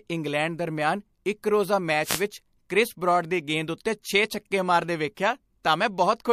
England ਦਰਮਿਆਨ ਇੱਕ ਰੋਜ਼ਾ ਮੈਚ ਵਿੱਚ ਕ੍ਰਿਸ ਬਰਾਡ ਦੀ ਗੇਂਦ ਉੱਤੇ ਛੇ ਛੱਕੇ ਮਾਰਦੇ ਵੇਖਿਆ ਤਾਂ ਮੈਂ ਬਹੁਤ